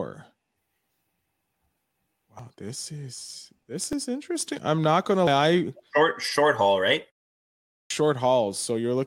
Wow, this is this is interesting. I'm not gonna I short short haul, right? short hauls. So you're looking